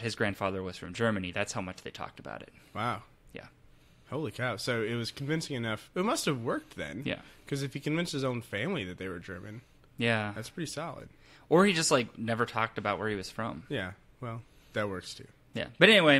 his grandfather was from Germany. That's how much they talked about it. Wow. Yeah. Holy cow! So it was convincing enough. It must have worked then. Yeah. Because if he convinced his own family that they were German, yeah, that's pretty solid. Or he just like never talked about where he was from. Yeah. Well, that works too. Yeah. But anyway,